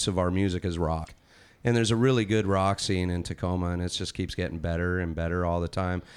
of our music is rock, and there's a really good rock scene in Tacoma, and it just keeps getting better and better all the time.